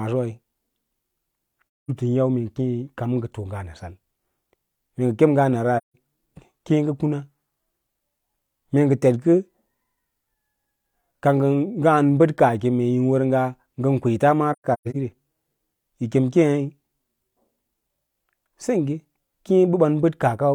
maasoí usut yin yau mee kíi kam ngə too nga nasa mee ngə kem nga navai keẽ ngə kuna mee ngə tutka ka ngə ka ngə am bədkaah ke yin wər ngaa ngəm kwets mara kaah ra siri yin keí sengge keẽ ɓə ɓam bəo kaah kaba